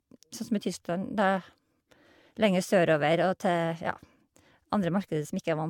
sånn som i Tyskland, da, lenger sørover og til, ja, andre markeder som ikke er